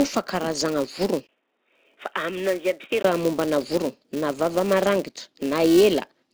fa karazagna vorogna fa aminanzy aby se raha mombanà vorogna na vava marangitra na hela-